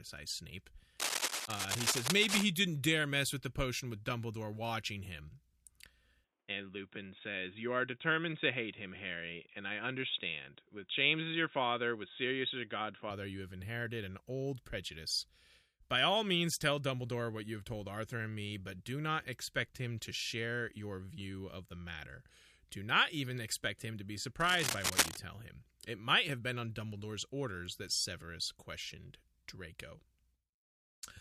criticize Snape. Uh, he says maybe he didn't dare mess with the potion with Dumbledore watching him. And Lupin says, "You are determined to hate him, Harry, and I understand. With James as your father, with Sirius as your godfather, you have inherited an old prejudice. By all means, tell Dumbledore what you have told Arthur and me, but do not expect him to share your view of the matter. Do not even expect him to be surprised by what you tell him. It might have been on Dumbledore's orders that Severus questioned Draco."